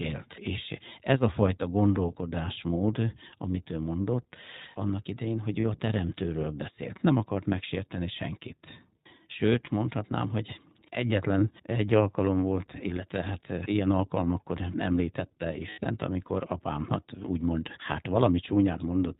élt. És ez a fajta gondolkodásmód, amit ő mondott, annak idején, hogy ő a teremtőről beszélt. Nem akart megsérteni senkit. Sőt, mondhatnám, hogy Egyetlen egy alkalom volt, illetve hát ilyen alkalmakkor említette Istent, amikor apám, hát úgymond, hát valami csúnyát mondott,